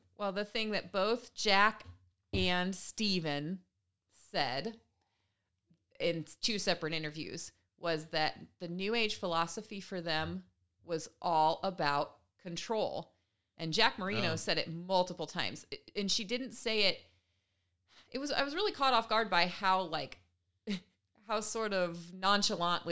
Well, the thing that both Jack and Steven said in two separate interviews was that the New Age philosophy for them was all about control. And Jack Marino oh. said it multiple times. And she didn't say it it was I was really caught off guard by how like how sort of nonchalantly